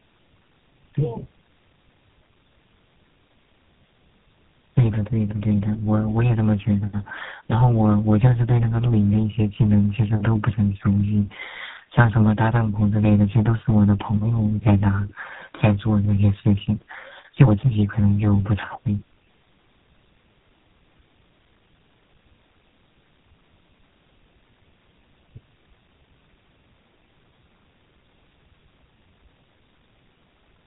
对，对的，对的，对的，我我也这么觉得。然后我我就是对那个露营的一些技能其实都不是很熟悉，像什么搭帐篷之类的，其实都是我的朋友在搭，在做那些事情，就我自己可能就不咋会。